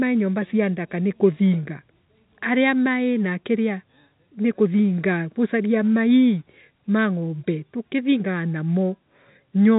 mai nymba ria ndaka ni kuthinga. aria mai na kiria ni kuthinga kusaria mai!ma ngombe tukithingaga namo. nyomba